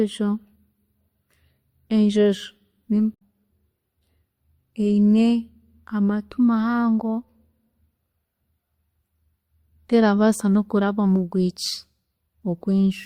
enjojo ni eyine amatu mahango terabaasa nokuraba murwiigi orwenju